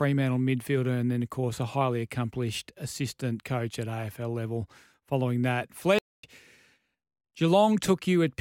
Fremantle midfielder, and then, of course, a highly accomplished assistant coach at AFL level. Following that, Fletch, Geelong took you at